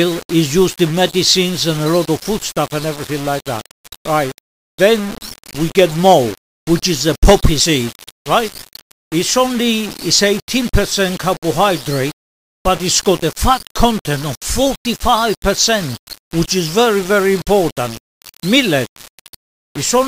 is used in medicines and a lot of food stuff and everything like that. Right. Then we get maw, which is a poppy seed, right? It's only it's 18% carbohydrate, but it's got a fat content of 45%, which is very, very important. Millet, it's only